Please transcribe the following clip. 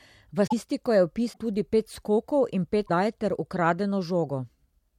V statistiko je vpisal tudi pet skokov in pet podaj ter ukradeno žogo.